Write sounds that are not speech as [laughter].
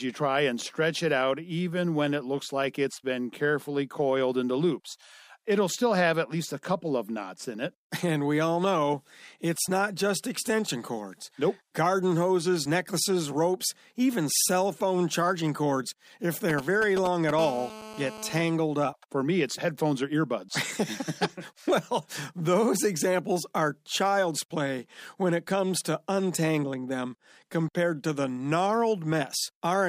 you try and stretch it out, even when it looks like it's been carefully coiled into loops. It'll still have at least a couple of knots in it. [laughs] And we all know it's not just extension cords. Nope. Garden hoses, necklaces, ropes, even cell phone charging cords, if they're very long at all, get tangled up. For me, it's headphones or earbuds. [laughs] well, those examples are child's play when it comes to untangling them compared to the gnarled mess RNA